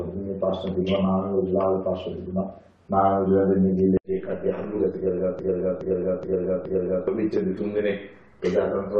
මේ ප්‍රශ්න තිබුණා නාම යෝජනාවල ප්‍රශ්න තිබුණා. නාම යෝජනා දෙන්නේ ගිහින් ඒක අපි අනුගත කරගත්තා. නොලැබිච්ච දෙතුන් දෙනෙක් ප්‍රජාතන්ත්‍රවාදී